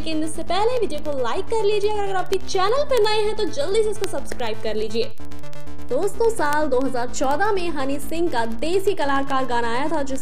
लेकिन इससे पहले वीडियो को लाइक कर लीजिए अगर आप चैनल पर नए हैं तो जल्दी से इसको सब्सक्राइब कर लीजिए दोस्तों साल 2014 में हनी सिंह का देसी कलाकार गाना आया था जिसे